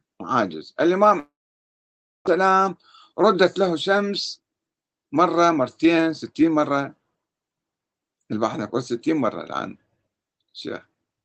معاجز الإمام السلام ردت له شمس مرة مرتين ستين مرة البعض يقول ستين مرة الآن الشيخ